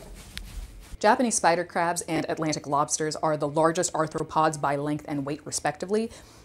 Japanese spider crabs and Atlantic lobsters are the largest arthropods by length and weight respectively,